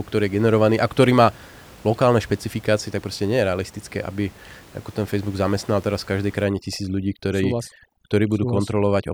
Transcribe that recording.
ktorý je generovaný a ktorý má lokálne špecifikácie, tak proste nie je realistické, aby ako ten Facebook zamestnal teraz v každej krajine tisíc ľudí, ktorí, ktorí budú Súlas. kontrolovať